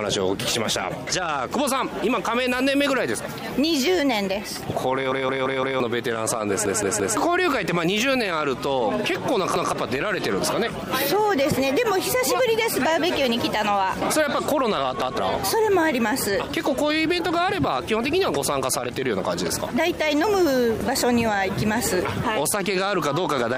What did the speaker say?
話をお聞きしましたじゃあ久保さん今仮面何年目ぐらいですか20年ですこれはなかなかのベテランさんですねこういう交流会ってまあ20年あると結構な数やっぱ出られてるんですかねそうですねでも久しぶりですバーベキューに来たのはそれやっぱコロナがあったからそれもあります結構こういうイベントがあれば基本的にはご参加されてるような感じですか大体飲む場所には行きます、はい、お酒があるかどうかが